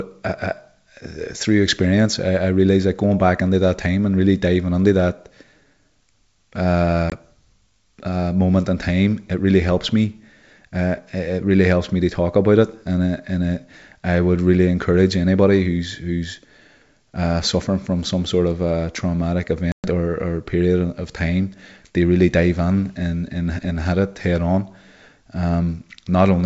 I, I, through experience, I, I realized that going back into that time and really diving into that uh, uh, moment in time, it really helps me. Uh, it really helps me to talk about it, and it, and it, I would really encourage anybody who's who's uh, suffering from some sort of a traumatic event or, or period of time, they really dive in and and, and hit it head on. Um, not only